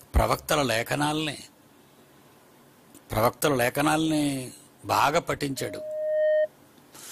ప్రవక్తల లేఖనాల్ని ప్రవక్తల లేఖనాల్ని బాగా పఠించాడు